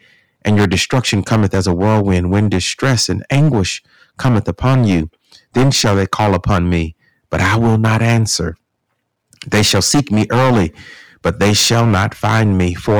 and your destruction cometh as a whirlwind, when distress and anguish cometh upon you, then shall they call upon me, but I will not answer. They shall seek me early, but they shall not find me, for